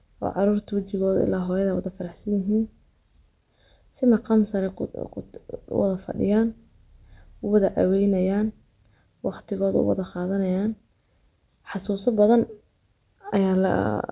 Caruurta wajigooda ilaa hoyda wada faraxsan yahay si maqam sare ku wada fadhiyaan u wada caweynaayaan waqtigooda u wada qaadanayaan. Xasuuso badan ayaa la